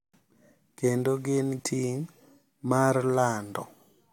Kendo gin ting’ mar lando